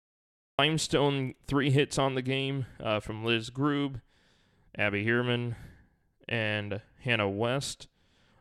Limestone, three hits on the game uh, from Liz Grube, Abby Heerman, and Hannah West.